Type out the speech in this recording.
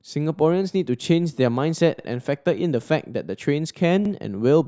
Singaporeans need to change their mindset and factor in the fact that the trains can and will